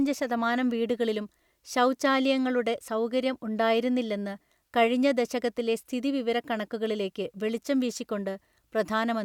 ശതമാനം വീടുകളിലും ശൗച്യാലയങ്ങളുടെ സൗകര്യം ഉണ്ടായിരുന്നില്ലെന്ന് കഴിഞ്ഞ ദശകത്തിലെ സ്ഥിതിവിവരക്കണക്കുകളിലേക്ക് വെളിച്ചം വീശിക്കൊണ്ട്, പ്രധാനമന്ത്രി